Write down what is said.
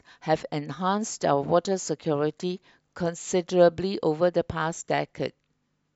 have enhanced our water security considerably over the past decade